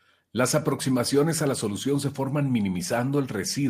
Las aproximaciones a la solución se forman minimizando el residuo